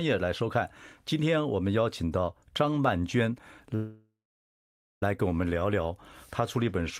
业来收看。今天我们邀请到张曼娟来跟我们聊聊，她出了一本